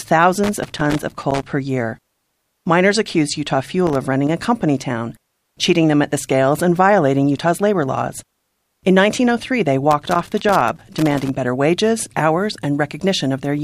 thousands of tons of coal per year. Miners accused Utah Fuel of running a company town, cheating them at the scales, and violating Utah's labor laws. In 1903, they walked off the job, demanding better wages, hours, and recognition of their